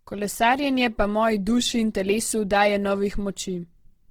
Kolesarjenje pa moji duši in telesu daje novih moči.